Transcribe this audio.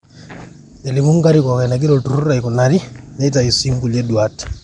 elimu inkarikok enegira olturru aikunarri neitau sii inkjlie duaat